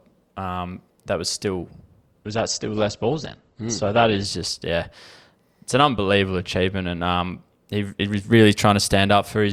Um, that was still was that still less balls then? Mm. So that is just yeah, it's an unbelievable achievement, and um, he, he was really trying to stand up for